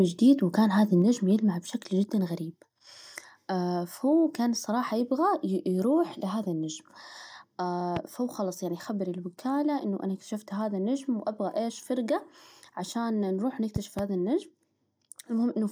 جديد، وكان هذه النجم يلمع بشكل جدًا غريب، فهو كان الصراحة يبغى يروح لهذا النجم ، فهو خلاص يعني أخبر الوكالة إنه أنا إكتشفت هذا النجم وأبغى إيش فرقة عشان نروح نكتشف هذا النجم، المهم إنه